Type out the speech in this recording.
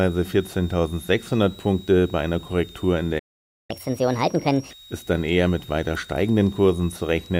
14.600 Punkte bei einer Korrektur in der Extension halten können, ist dann eher mit weiter steigenden Kursen zu rechnen